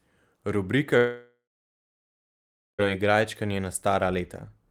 Rubrika, igračkanje na stara leta.